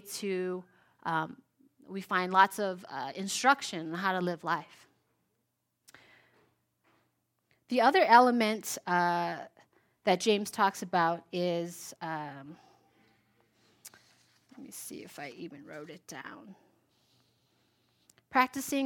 to, um, we find lots of uh, instruction on how to live life. The other element uh, that James talks about is, um, let me see if I even wrote it down practicing